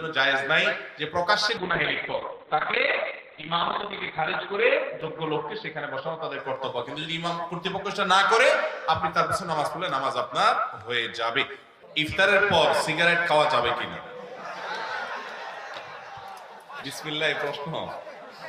জন্য জায়েজ নাই যে প্রকাশ্যে গুণাহে লিপ্ত তাকে ইমামতি থেকে খারিজ করে যোগ্য লোককে সেখানে বসানো তাদের কর্তব্য কিন্তু যদি ইমাম কর্তৃপক্ষটা না করে আপনি তার পিছনে নামাজ পড়লে নামাজ আপনার হয়ে যাবে ইফতারের পর সিগারেট খাওয়া যাবে কিনা বিসমিল্লাহ প্রশ্ন